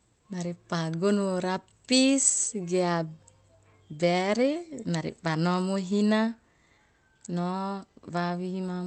naa repa gono o rapis ge a baere, naa repa nao mohina, nao vavihi maa